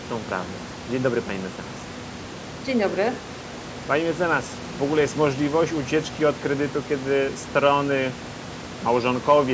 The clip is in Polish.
prawnym. Dzień dobry, pani mecenas. Dzień dobry. Pani mecenas, w ogóle jest możliwość ucieczki od kredytu, kiedy strony, małżonkowie,